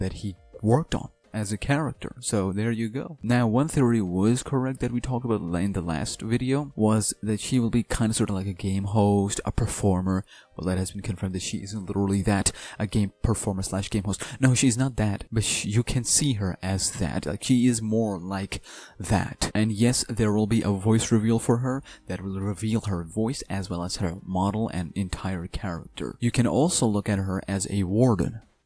that he worked on as a character. So there you go. Now, one theory was correct that we talked about in the last video was that she will be kind of sort of like a game host, a performer. Well, that has been confirmed that she isn't literally that, a game performer slash game host. No, she's not that, but she, you can see her as that. Like, she is more like that. And yes, there will be a voice reveal for her that will reveal her voice as well as her model and entire character. You can also look at her as a warden